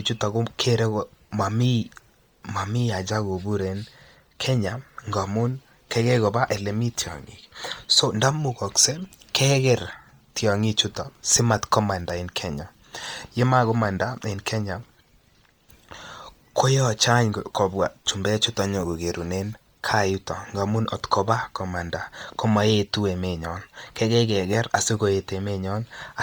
bichuto ko kore ko momi haja kobur en Kenya kaigai koba yemi tiongik ndomukogsei keker tiongichu si mat komanda en Kenya koyoche kobwa chumbek konyo koker en yuto komoetu emenyon kaikai keger asikoet emenyon